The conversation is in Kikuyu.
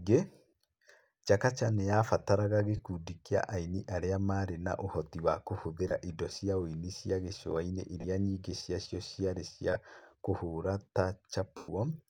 Chakacha nĩ yabataraga gĩkundi kĩa aini arĩa maarĩ na ũhoti wa kũhũthĩra indo cia ũini cia gĩcũa-inĩ iria nyingĩ ciacio ciarĩ cia kũhũũra ta chapuo,